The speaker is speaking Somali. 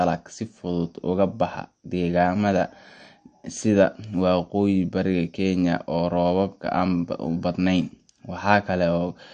dalag si fudud uga baxa deegaannada sida waqooyiga iyo bariga Kenya oo roobka aan badaneyn. Waxaa la